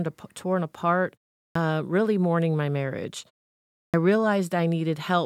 torn apart, uh, really mourning my marriage. I realized I needed help